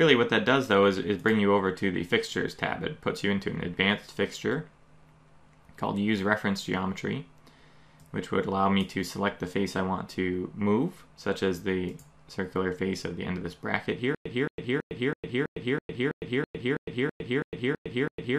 Really what that does though is, is bring you over to the fixtures tab. It puts you into an advanced fixture called use reference geometry, which would allow me to select the face I want to move, such as the circular face at the end of this bracket here.